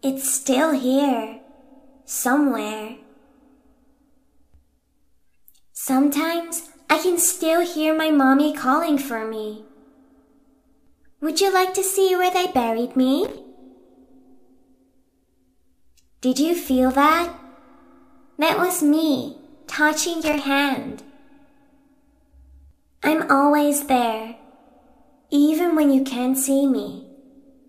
It's still here, somewhere. Sometimes I can still hear my mommy calling for me. Would you like to see where they buried me? Did you feel that? That was me touching your hand. I'm always there, even when you can't see me.